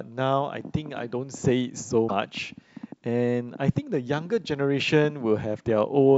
now I think I don't think say it so much and I think the younger generation will have their